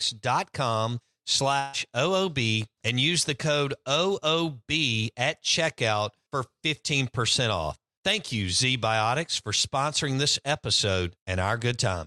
slash OOB and use the code OOB at checkout for 15% off. Thank you, ZBiotics, for sponsoring this episode and our good times.